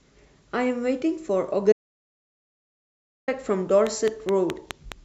I Am waiting For Back from Dorset Road